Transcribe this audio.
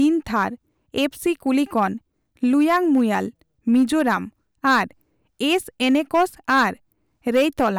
Dinthar, FC Kulikawn, Luangmual, Mizoram, ᱟᱨ ᱮᱥ ᱮᱱᱮᱠᱚᱥ ᱟᱨ ᱨᱮᱭᱛᱚᱞᱟᱝ